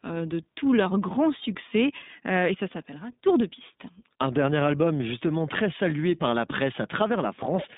euh, de tous leurs grands succès et ça s'appellera Tour de piste. Un dernier album justement très salué par la presse à travers la France